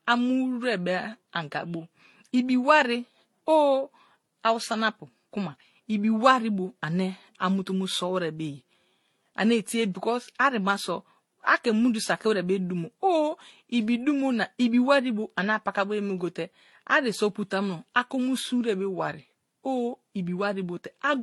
amu wri be anga ibi o awusama apu kuma ibi wari ane amute mu so wiri beye are tie because ari maso ake munju saki wire be dumo o ibi dumo na ibi wari bu ane apaka boye me gote ariso opu jamuno ake mu su wire be wari owu ibi wari gote a